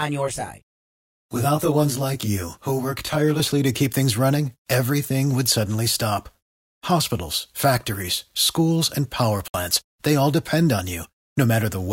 on your side? Without the ones like you, who work tirelessly to keep things running, everything would suddenly stop. Hospitals, factories, schools, and power plants, they all depend on you. No matter the